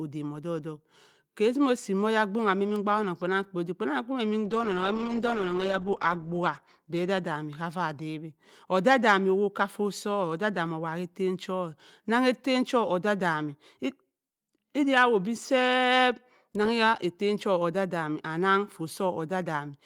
odook-odok ke simo osi mo-oya bing wa imm nkpa onnong kpanan kpen bi agbubbua be odan-odammi kafa a dawi-a odan-odammi ohok ka. fott su odam odammi ohowu ka ettem cho-a nann ettem cho odam odammi annan fott so adam-odommi